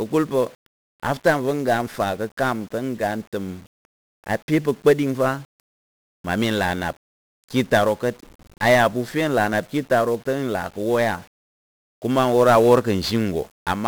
Ka̱kul pa̱ after nva̱ n ga fa ka̱ acamp te n ga təm ape pa̱ kpa̱ɗing fa mmami ka̱ nlà nnap ka̱ itarok ka̱t a yà pa̱ u fe n là nnap ká̱ itarok te, là nwor awor ka̱ awoya kuma nwor awor ka̱ nzhi nggo ama